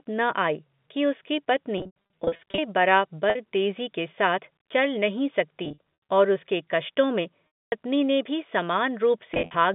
न आई, कि उसकी पत्नी, उसके बराबर तेज़ी के साथ चल नहीं सकती, और उसके कष्टों में, पत्नी ने भी समान रूप से भाग